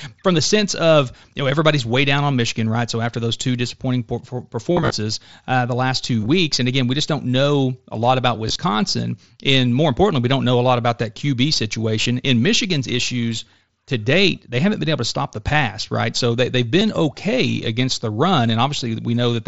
from the sense of you know everybody's way down on Michigan, right? So after those two disappointing performances uh, the last two weeks, and again, we just don't know a lot about Wisconsin, and more importantly, we don't know a lot about that QB situation. In Michigan's issues to date, they haven't been able to stop the pass, right? So they, they've been okay against the run. And obviously, we know that